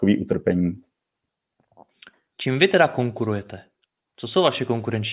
utrpení. Čím vy teda konkurujete? Co jsou vaše konkurenční